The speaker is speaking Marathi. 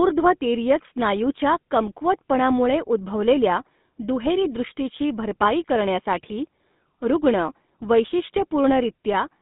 ऊर्ध्व तिर्यक स्नायूच्या कमकुवतपणामुळे उद्भवलेल्या दुहेरी दृष्टीची भरपाई करण्यासाठी, रुग्ण वैशिष्ट्यपूर्णरीत्या